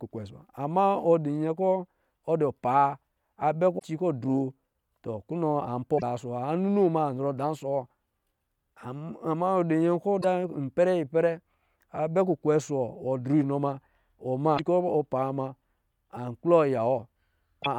kukwee ɔsɔ̄ wɔ wa. Ama ɔ dɔ̄ nyɛ kɔ̄ ɔdɔ̄ paa a bɛ kici kɔ̄ droo kunɔ an pɔɔ kla ɔsɔ̄ wɔ wa a ninoo ma an zɔrɔ da nsɔ wɔ. Ama ɔ dɔ̄ nyɛ kɔ̄ ipɛrɛ, ipɛrɛ a bɛ kuskwe ɔsɛ wɔ wɔ droo inɔ muna, wɔ ma kɔ̄ ɔ pa muna an kplɔ ya wɔ,